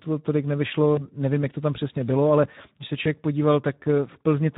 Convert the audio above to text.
to tolik nevyšlo, nevím, jak to tam přesně bylo, ale když se člověk podíval, tak eh, v Plzni to